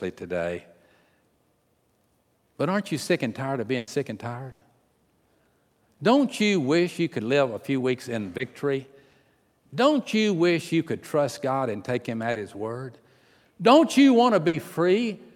today. But aren't you sick and tired of being sick and tired? Don't you wish you could live a few weeks in victory? Don't you wish you could trust God and take Him at His word? Don't you want to be free?